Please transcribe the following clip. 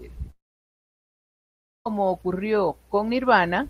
como ocurrió con Nirvana,